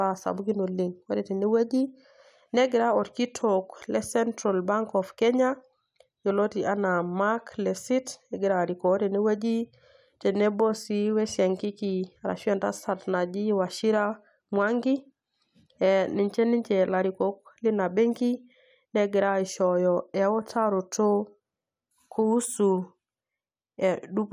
imbaa sapukin oleng'. Ore tene wueji negira orkitok le Central Bank of Kenya yoloiti enaa Mark Lesit, egira arikoo tene wueji tenebo sii we siankiki arashu entasat naji Wachira Mwangi ee ninje ninje larikok lina benki negira aishooyo eutaroto kuhusu e